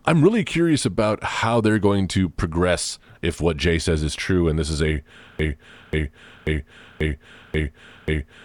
I'm really curious about how they're going to progress if what Jay says is true, and this is a It's